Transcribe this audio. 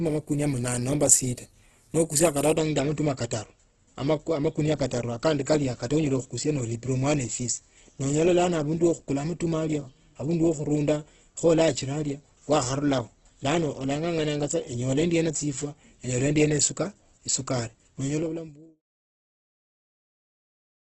amagunia karano nomba mnane nokusia, kata magunia kataru akandi noranga khukhusia nolipila mwana efisi nonyola bulano abundi ba khukula amatuma alya alingi ban khurinda kho achila alyawakharubo bulano ulangangana nyola endiena chifwa nyola endiena sukari nonyola bulamu bubwo bwayanza kubaa bulayi bwakhaanza kubaa